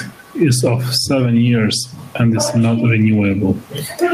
is of seven years and is not renewable.